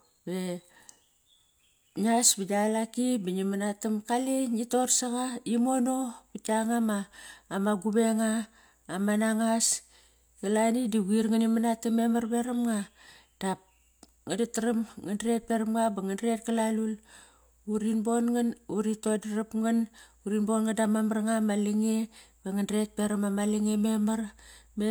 Ngias ba gialaki ba ngi manatam. Kale ngi tor saqa imono vat kianga ma ama guvenga ama nangas. Qalani di quir ngani manatam memar veram nga. Dap ngana taram nga det peram nga ba ngandret kalalul. Urin bon-ngan, uri todrap ngan, urin bon ngan dama mar nga ma lange. Ba ngan dret peram ama lange. Me,